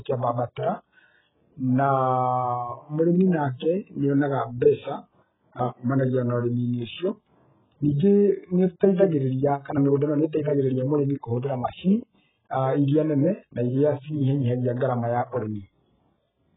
ũkĩambambatĩra, na mũrĩmi nake nĩonaga mbeca kuumanagia na ũrĩmi ũcio. Ningĩ, nĩũtethagĩrĩrĩ kana mĩgũnda ĩno nĩ ĩteithagĩrĩria mũrĩmi kũhũthĩra macini, iria nene na iria cinyahinyihagia ngarama ya ũrĩmi.